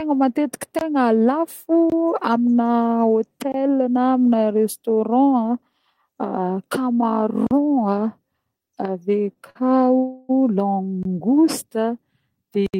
tegna matetiky tegna lafo amina hôtel na amina restaurant: cameron, avy akao langouste, de